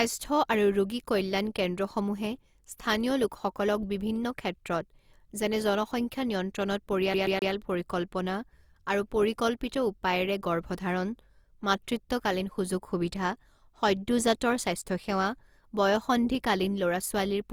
স্বাস্থ্য আৰু ৰোগী কল্যাণ কেন্দ্ৰসমূহে স্থানীয় লোকসকলক বিভিন্ন ক্ষেত্ৰত যেনে জনসংখ্যা নিয়ন্ত্ৰণত পৰিয়াল পৰিকল্পনা আৰু পৰিকল্পিত উপায়েৰে গৰ্ভধাৰণ, মাতৃত্বকালীন সুযোগ সুবিধা, সদ্যোজাতৰ স্বাস্থ্য সেৱা, বয়ঃসন্ধিকালীন লৰা ছোৱালীৰ